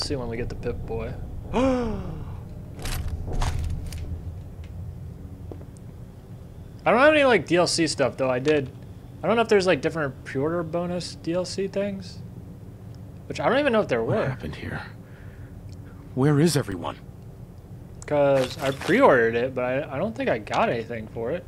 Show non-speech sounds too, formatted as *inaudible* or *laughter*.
see when we get the Pip-Boy. *gasps* I don't have any, like, DLC stuff, though. I did... I don't know if there's, like, different pre-order bonus DLC things. Which I don't even know if there were. What happened here? Where is everyone? Because I pre-ordered it, but I, I don't think I got anything for it.